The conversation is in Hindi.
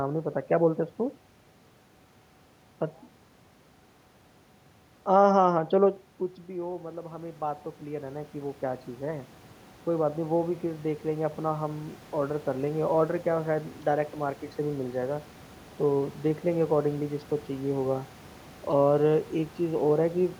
नाम नहीं पता क्या बोलते हैं उसको हाँ हाँ हाँ चलो कुछ भी हो मतलब हमें बात तो क्लियर है ना कि वो क्या चीज़ है कोई बात नहीं वो भी फिर देख लेंगे अपना हम ऑर्डर कर लेंगे ऑर्डर क्या शायद डायरेक्ट मार्केट से भी मिल जाएगा तो देख लेंगे अकॉर्डिंगली जिसको चाहिए होगा और एक चीज़ और है कि